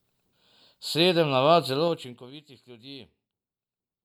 Sedem navad zelo učinkovitih ljudi.